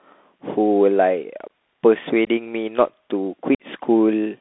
who like persuading me not to quit school